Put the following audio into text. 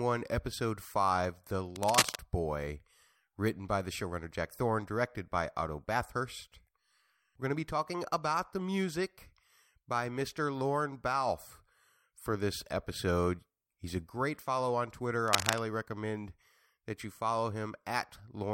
one, episode five, The Lost Boy, written by the showrunner Jack Thorne, directed by Otto Bathurst. We're going to be talking about the music by Mr. Lorne Balfe for this episode. He's a great follow on Twitter. I highly recommend that you follow him at Lorne